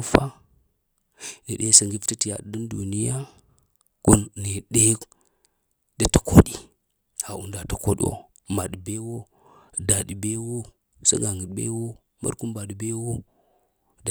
shunfa, neɗe saŋibta t ɗan duniya und neɗe, da takoɗi ha unda takoɗuwo, maɗ bewo daɗ bewo, sagaŋ bewo, murkwambaɗ bewo